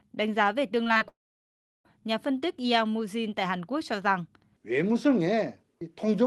Đánh giá về tương lai quan nhà phân tích Yang Mujin tại Hàn Quốc cho rằng